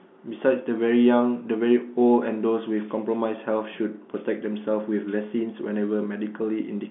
besides the very young the very old and those with compromised health should protect themselves with vaccines whenever medically